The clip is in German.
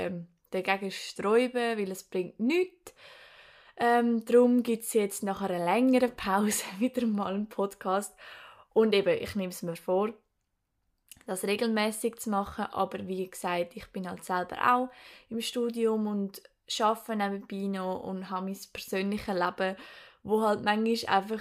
ähm, dagegen sträuben, weil es bringt nichts. Ähm, darum gibt es jetzt nach einer längeren Pause wieder mal einen Podcast. Und eben, ich nehme es mir vor, das regelmäßig zu machen. Aber wie gesagt, ich bin halt selber auch im Studium und arbeite nebenbei noch und habe mein persönliches Leben, wo halt manchmal einfach